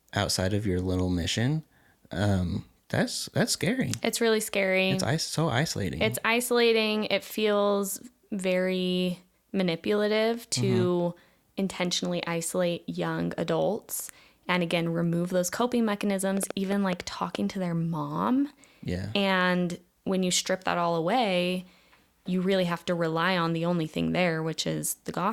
outside of your little mission. Um, that's that's scary. It's really scary. It's is- so isolating. It's isolating. It feels very manipulative to mm-hmm intentionally isolate young adults and again remove those coping mechanisms even like talking to their mom yeah and when you strip that all away you really have to rely on the only thing there which is the